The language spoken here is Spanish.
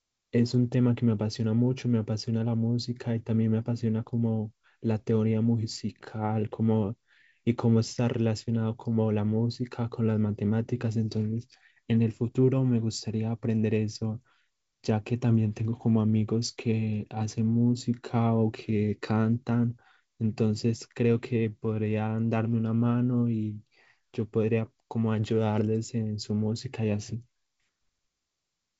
es un tema que me apasiona mucho, me apasiona la música y también me apasiona como la teoría musical, como y cómo está relacionado como la música con las matemáticas. Entonces, en el futuro me gustaría aprender eso ya que también tengo como amigos que hacen música o que cantan, entonces creo que podrían darme una mano y yo podría como ayudarles en su música y así.